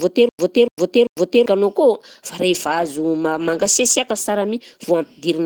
asitrikanao akao, fa rehefa azo ma- mangasiasiaka sara mi vao ampidirina